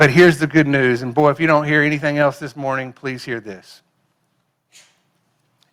But here's the good news. And boy, if you don't hear anything else this morning, please hear this.